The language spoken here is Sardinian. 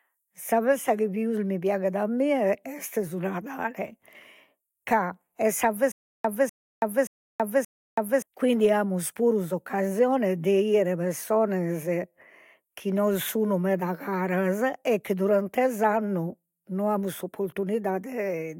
Sa festa chi pius mi piaghet a mie est su Nadale, ca est sa festa quindi amus puru s'occasione de 'ider pessonas chi nos sun meda caras e chi durante s'annu no amus s'opportunidade